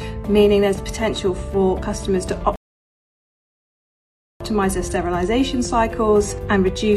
meaning there's potential for customers to optimise their sterilisation cycles and reduce